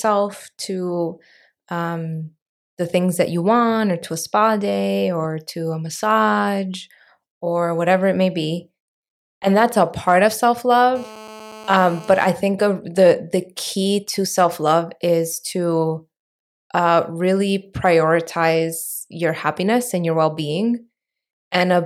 yourself to um, the things that you want, or to a spa day, or to a massage, or whatever it may be. And that's a part of self love. Um, but I think the the key to self love is to uh, really prioritize your happiness and your well being, and a